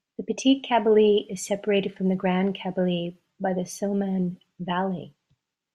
The Petite Kabylie is separated from the Grande Kabylie by the Soummam Valley.